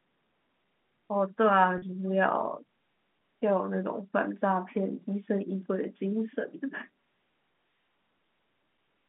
哦，对啊，就是要要有那种反诈骗疑神疑鬼的精神。